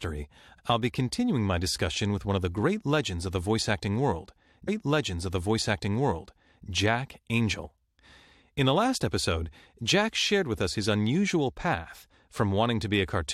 I'll be continuing my discussion with one of the great legends of the voice acting world, Jack Angel. In the last episode, Jack shared with us his unusual path from wanting to be a